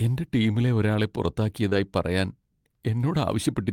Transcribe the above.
എന്റെ ടീമിലെ ഒരാളെ പുറത്താക്കിയതായി പറയാൻ എന്നോട് ആവശ്യപ്പെട്ടിരിക്കുകാ.